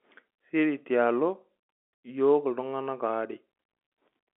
Siri tialo yiook iltunganak aare.